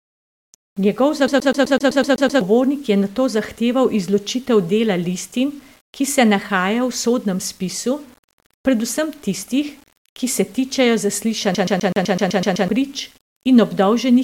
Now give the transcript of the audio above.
Njegov zagovornik je nato zahteval izločitev dela listin, ki se nahajajo v sodnem spisu, predvsem tistih, ki se tičejo zaslišanj prič in obdolženih